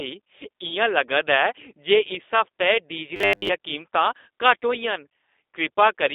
इ'यां लगदा ऐ जे इस हफ्तै डीज़लै दियां कीमतां घट्ट होइयां न। कृपा